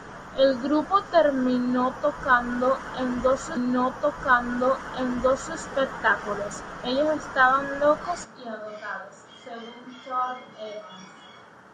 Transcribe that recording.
El grupo terminó tocando en dos espectáculos "Ellos estaban locos y agotados", según Thorpe-Evans.